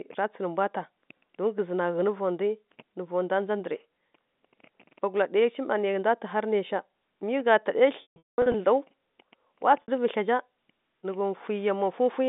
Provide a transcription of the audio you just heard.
ra tsǝ nǝ mbwa ta don ghǝzǝ ra tsǝ do ghǝzǝ na ghǝnǝ vondwi nǝ vondwa ndza ndǝrǝ. Wa mbwagula ɗai shi nai mbwa ta har naisha mi gha ta ɗai thlyi ko nǝ ndlaw wa tsǝrǝvǝ thlya zha nǝ tsǝghǝ nǝ gha fǝyi yamwa fufwi